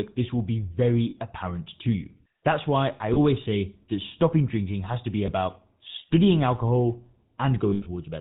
this will be very apparent to you. That's why I always say that stopping drinking has to be about studying alcohol and going towards a better